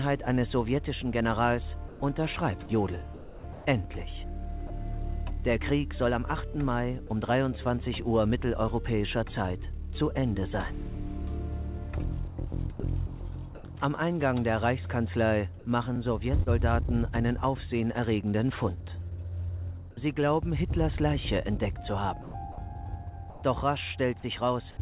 eines sowjetischen Generals unterschreibt Jodl. Endlich. Der Krieg soll am 8. Mai um 23 Uhr mitteleuropäischer Zeit zu Ende sein. Am Eingang der Reichskanzlei machen Sowjetsoldaten einen aufsehenerregenden Fund. Sie glauben, Hitlers Leiche entdeckt zu haben. Doch rasch stellt sich raus,